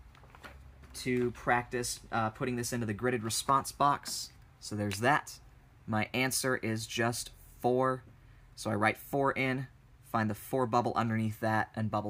to practice uh, putting this into the gridded response box. So there's that. My answer is just 4. So I write 4 in, find the 4 bubble underneath that, and bubble